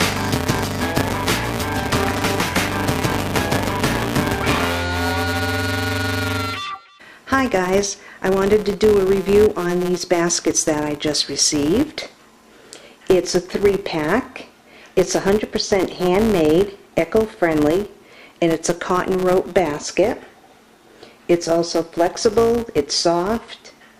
Hi guys, I wanted to do a review on these baskets that I just received. It's a three pack, it's 100% handmade, eco-friendly, and it's a cotton rope basket. It's also flexible, it's soft,